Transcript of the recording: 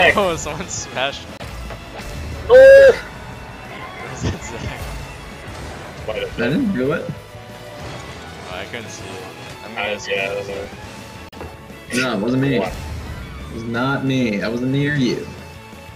back. Oh, someone smashed me. Oh! Where's that Zach? Why did I didn't do it. Oh, I couldn't see it. I'm gonna uh, yeah, it. No, it wasn't me. What? It was not me. I was near you.